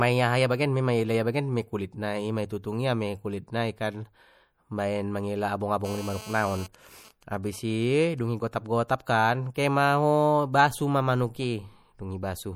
i ela ia bagen maei kulit nai ma i tutung ia mei kulit nai baen mangela abong abong ni manuk naon abis i, dung i gotap gotap kan ka ma ho basu ma manuk i dung i basu